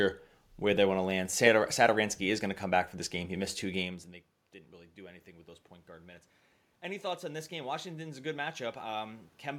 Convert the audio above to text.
where they want to land. Sadar- Satoransky is going to come back for this game. He missed two games, and they didn't really do anything with those point guard minutes. Any thoughts on this game? Washington's a good matchup. Um, Kemba